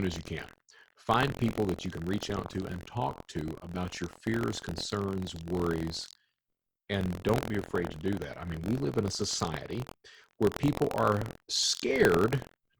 as you can. Find people that you can reach out to and talk to about your fears, concerns, worries, and don't be afraid to do that. I mean, we live in a society where people are scared